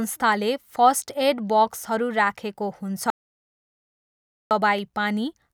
संस्थाले first aid बक्सहरू राखेको हुन्छ, दबाईपानी